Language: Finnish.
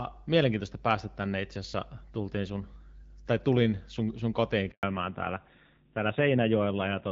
mielenkiintoista päästä tänne itse asiassa, tultiin sun, tai tulin sun, sun kotiin käymään täällä, täällä Seinäjoella ja